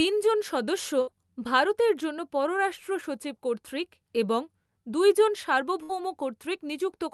তিনজন সদস্য ভারতের জন্য পররাষ্ট্র সচিব কর্তৃক এবং দুইজন সার্বভৌম কর্তৃক নিযুক্ত